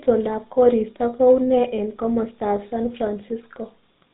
Itondap koristo kounee eng komostab san fransisko